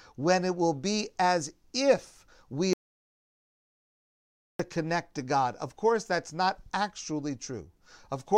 when it will be as if we to connect to God. Of course, that's not actually true. Of